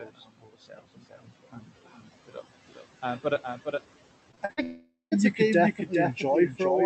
it in a humble humble sale of some kind, and I haven't picked it up. Uh, but it, I think you could definitely enjoy for a